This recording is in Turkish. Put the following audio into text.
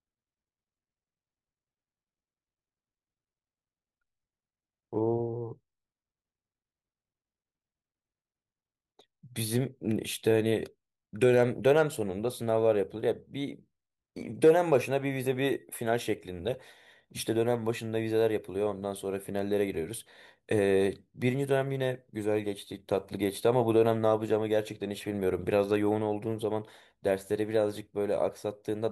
Oo. Bizim işte hani dönem dönem sonunda sınavlar yapılır. Ya bir dönem başına bir vize bir final şeklinde. İşte dönem başında vizeler yapılıyor. Ondan sonra finallere giriyoruz. Ee, birinci dönem yine güzel geçti, tatlı geçti ama bu dönem ne yapacağımı gerçekten hiç bilmiyorum. Biraz da yoğun olduğum zaman dersleri birazcık böyle aksattığında